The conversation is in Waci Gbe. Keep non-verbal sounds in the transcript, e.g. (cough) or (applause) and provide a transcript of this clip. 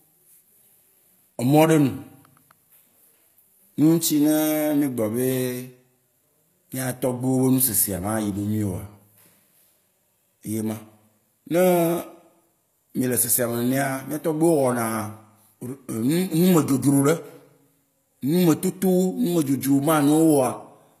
emɔ ɖe nu. Ye ŋutsi ne mí gblɔ be mía tɔgbuiwó be nusesea mayi ɖo mí oa, yema. Ne mí le (unintelligible) mía tɔgbuiwó wɔna numedzrodzro ɖe. Nume toto, numedzrodzro ma yine wó wɔa,